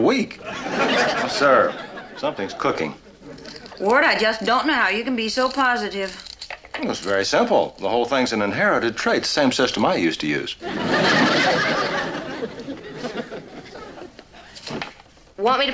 week. sir, something's cooking. Ward, I just don't know how you can be so positive. it's very simple. The whole thing's an inherited trait, same system I used to use. Want me to